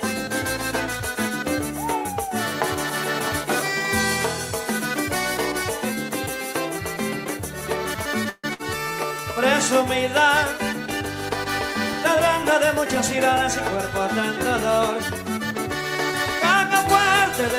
presumida de muchas iradas y cuerpo atentador Caga fuerte